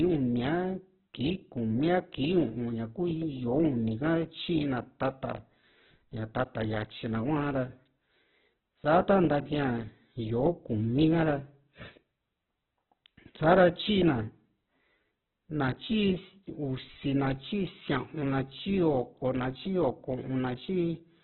uni a kii kumi a kii u´un ñaku yó´o ini ka tyiina tata ña tata yatyina huara sa ta ntakiaa yó´o kumi ka ra sa´ra tyina na tyi usi na tyi sia´un na tyi oko na tyi oko u´un na tyi